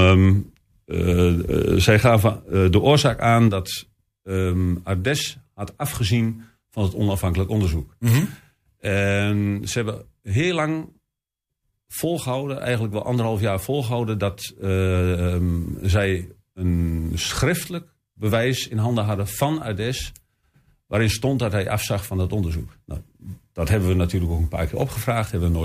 ehm, eh, eh, zij gaven eh, de oorzaak aan dat um, ehm, Ardes had afgezien van het onafhankelijk onderzoek. Mhm. En ze hebben heel lang volgehouden, eigenlijk wel anderhalf jaar volgehouden, dat ehm, zij een schriftelijk bewijs in handen hadden van Ardes, waarin stond dat hij afzag van dat onderzoek. Nou, dat hebben we natuurlijk ook een paar keer opgevraagd, hebben we nooit